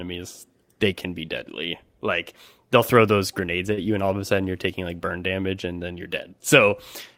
enemies, they can be deadly. Like they'll throw those grenades at you, and all of a sudden you're taking like burn damage, and then you're dead. So,